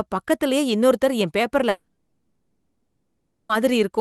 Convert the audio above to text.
பக்கத்துலயே இன்னொருத்தர் என் பேப்பர்ல மாதிரி இருக்கும்